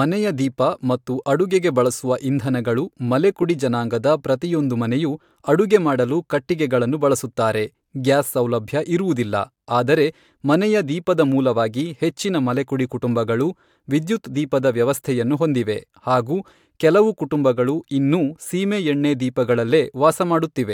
ಮನೆಯ ದೀಪ ಮತ್ತು ಅಡುಗೆಗೆ ಬಳಸುವ ಇಂಧನಗಳು ಮಲೆಕುಡಿ ಜನಾಂಗದ ಪ್ರತಿಯೊಂದು ಮನೆಯುಅಡುಗೆ ಮಾಡಲು ಕಟ್ಟಿಗೆಗಳನ್ನು ಬಳಸುತ್ತಾರೆ ಗ್ಯಾಸ್ ಸೌಲಭ್ಯ ಇರುವುದಿಲ್ಲ ಆದರೆ ಮನೆಯ ದೀಪದಮೂಲವಾಗಿ ಹೆಚ್ಚಿನ ಮಲೆಕುಡಿ ಕುಟುಂಬಗಳು ವಿದ್ಯುತ್ ದೀಪದ ವ್ಯವಸ್ಥೆಯನ್ನು ಹೊಂದಿವೆ ಹಾಗೂ ಕೆಲವು ಕುಟುಂಬಗಳು ಇನ್ನೂ ಸೀಮೇಎಣ್ಣೆದೀಪಗಳಲ್ಲೇ ವಾಸಮಾಡುತ್ತಿವೆ.